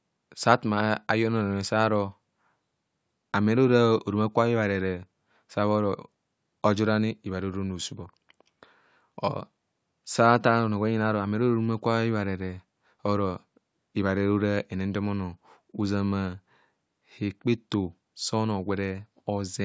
Sa akoma ayono enonoi sa aro amere ora oruma kwa hibharere, sa bhoro oja orani hibharere ora onosubhọ, or sa athaa onogwenje bho aro amere ora orumakwe a hibharere oro hibharere ora. henendeme onoo. Oʒame hekpa eto sa onogwene oʒeng